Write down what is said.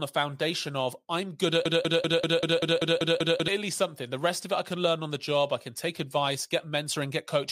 the foundation of I'm good at at least something. The rest of it I can learn on the job. I can take advice, get mentoring, get coaching,